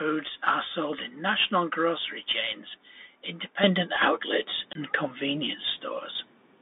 foods are sold in national grocery chains, independent outlets, and convenience stores.